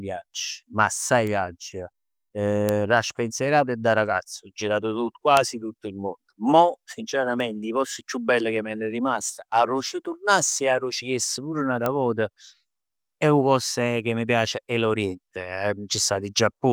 viagg. Ma assaje viagg. Da spensierato e da ragazzo ho girato tutto, quasi tutto il mondo. Mo sinceramente 'e post chiù belli ch' m'hann rimast arò c' turnass e arò c' jess pur n'ata vot è 'o posto che mi piace è l'oriente. Agg stat in Giappone,